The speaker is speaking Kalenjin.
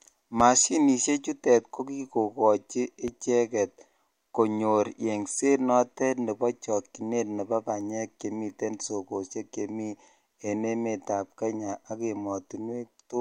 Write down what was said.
mashinishek chutet ko kikokochi icheket konyor yeng'set notet nebo chokyinet nebo banyek chemiten sokoshek chemii en emetab kenya ak emotinwek